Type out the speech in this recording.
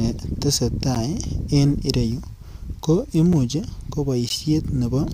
ne tesetai en ireyu ko imuch ko boishet nebo